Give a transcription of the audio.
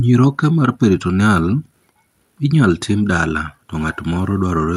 nyiroke mar 'peritoneal' inyal tim dala, to ng'at moro dwarore